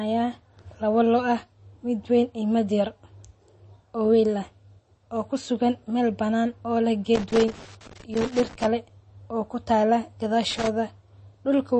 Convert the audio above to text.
lawa lo`o mid wayn iyo mid yar oo weel ah oo kusugan meel banaan oo le geed weyn iyo diir kale oo kutaalo gadhashoda. Dulka